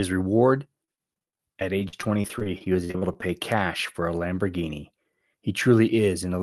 His reward? At age 23, he was able to pay cash for a Lamborghini. He truly is in a